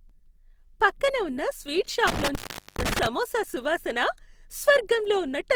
పక్కన ఉన్న స్వీట్ సమోసా సువాసన..స్వర్గంలో ఉన్నట్టు